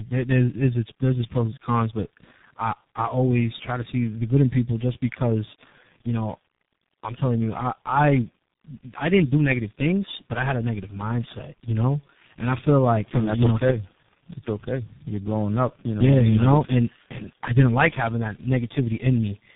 there, there's its, there's its pros and cons, but I I always try to see the good in people just because, you know, I'm telling you, I I I didn't do negative things, but I had a negative mindset. You know, and I feel like for you know. Okay. For, it's okay. You're growing up, you know. Yeah, I mean? you like know, and and I didn't like having that negativity in me,